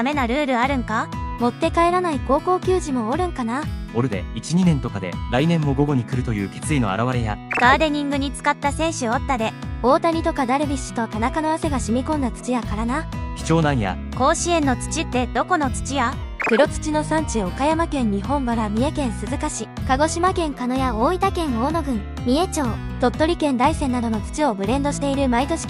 メなルールあるんか持って帰らない高校球児もおるんかなおるで12年とかで来年も午後に来るという決意の表れやガーデニングに使った選手おったで大谷とかダルビッシュと田中の汗が染み込んだ土やからな貴重なんや甲子園の土ってどこの土や黒土の産地岡山県日本原三重県鈴鹿市鹿児島県鹿屋大分県大野郡三重町鳥取県大山などの土をブレンドしている毎年